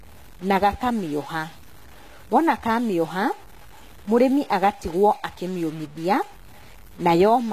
na gakamĩoha. Wona kamĩoha mũrĩmi agatigwo akĩmĩũmithia na yoma